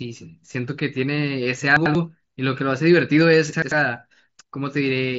sí, siento que tiene ese algo y lo que lo hace divertido es esa, ¿cómo te diré?